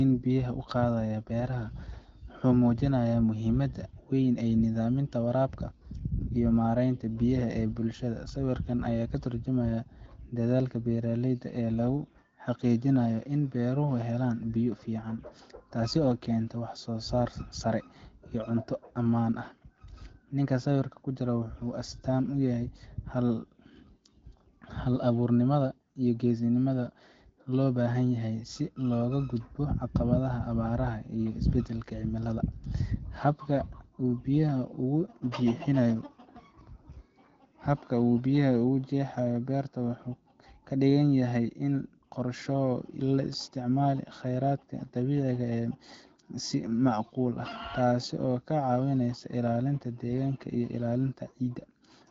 nin biyaha u qadaya beeraha wuxu mujinaya in ay mujinta beraha iyo warabka bulshada ayaa katurjumaya ini dadhalka beeraleydu in beeruhu helan biyo fican oo wanagsan, taso kenta wax so saar sare iyo cunto amaan ah. Ninka sawirka kujiraa wuxu astan u yahay hal aburnimada iyo gesinimada loo bahan yahay si loga gudbo caqabadaha iyo abaraha iyo isbedelka cimilada .Habka uu biyaha ugu jehayo beerta wuxu kadiganyahay in qorsho laisticmali oo keyradka berta oo si macqul ah taso kailalinesa ilalinta beerta iyo ilalinta deganka